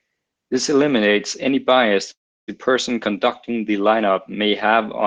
This eliminates any bias the person conducting the lineup may have